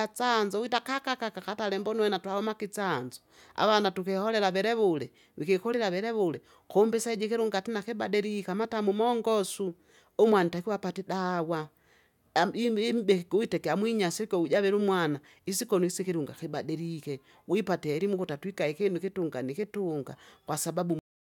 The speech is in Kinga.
ijatsanzo wita katale mbona uwena twahomake itsanzo, avana tukiholela velevule, vikikulila velevule, kumbe isaiji ikilunga tena tena kibadilike, amatamu mongosu, umwe antakiwa apate idawa, am- imbi- imbihi kuwite kyamwinyasi ikyo ujavila umwana, isikoni isi ikilunga kibadilike. Wipate ielimu ukuta atwikae ikinu ikitunga nikitunga, kwasababua